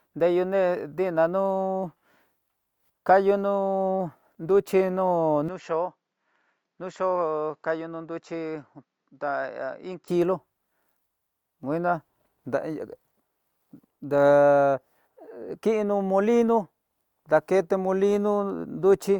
deyune niná no'o kayono nruchi no xo'o no xo'o kayino nruchí daya iin kilo nguina, dayade nda kino molino ndakete molino, nruchi